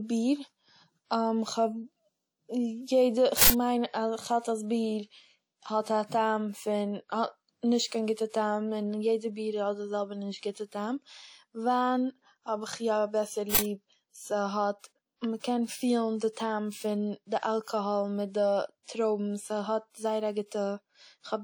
ביר, כ'האב יעדע- כ'מיין כ'האלט אז ביר האט א טעם פון- האט נישט קיין גוטע טעם, און יעדע ביר האט די זעלבע נישט גוטע טעם, וויין האב איך יא בעסער ליב, ס'האט- מ'קען פילן די טעם פון די אלקאהאל מיט די טרויבן, ס'האט זייער א גוטע- כ'האב